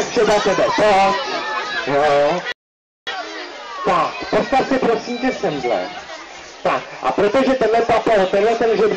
třeba tebe. Tak. Jo? Tak, postav si prosím tě semhle. Tak, a protože tenhle papo, tenhle ten